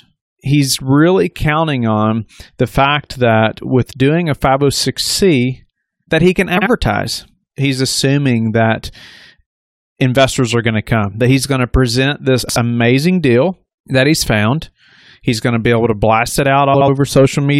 He's really counting on the fact that with doing a 506C, that he can advertise. He's assuming that investors are going to come, that he's going to present this amazing deal that he's found. He's going to be able to blast it out all over social